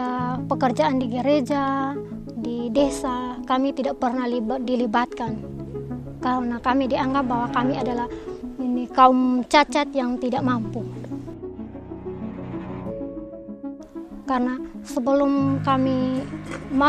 Ada pekerjaan di gereja, desa kami tidak pernah dilibatkan karena kami dianggap bahwa kami adalah ini kaum cacat yang tidak mampu. Karena sebelum kami